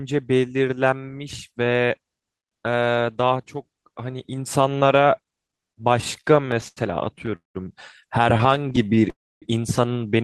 önce belirlenmiş ve eee, daha çok hani insanlara başka mesela atıyorum herhangi bir insanın